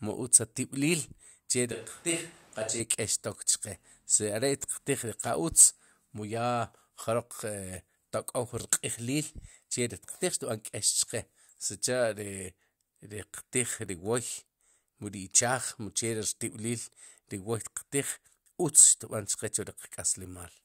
mu itza tib'liil che riq tiij, qaqchee k'eex tok chqe si are xtiqtij ri qa utz mu yaa jroq xtok'oy rq'iijliil, xb'an k'eex chqe, sicha'ri riqtiij ri wooy mu ri ichaaj mu chee ri rtib'liil ri wooy xtiqtij utz xb'an chqe chu ri qk'aslimaal.